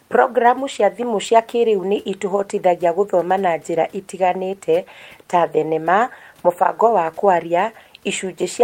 Programu cia thimu cia kĩĩrĩu nĩ itũhotithagia gũthoma na njĩra itiganĩte, ta thenema, mũbango wa kwaria, icunjĩ cia